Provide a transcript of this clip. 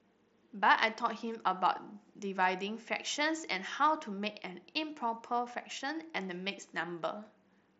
but I taught him about dividing fractions and how to make an improper fraction and a mixed number